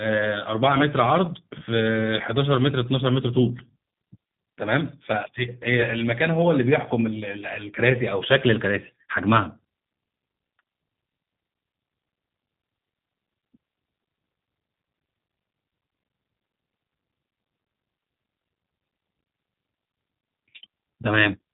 آه، 4 متر عرض في 11 متر 12 متر طول تمام فالمكان هو اللي بيحكم ال- ال- الكراسي او شكل الكراسي حجمها تمام